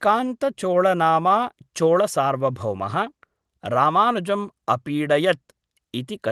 क्रिमिकान्तचोळनामा चोळसार्वभौमः, रामानुजम् अपीडयत् इति